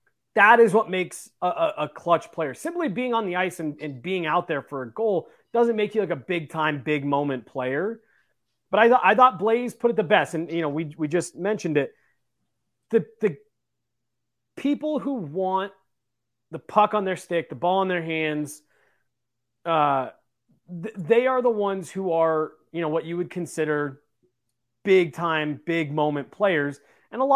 That is what makes a, a, a clutch player. Simply being on the ice and, and being out there for a goal doesn't make you like a big time, big moment player. But I, th- I thought Blaze put it the best. And, you know, we, we just mentioned it. The, the people who want the puck on their stick, the ball in their hands. Uh, th- they are the ones who are, you know, what you would consider big time, big moment players. And a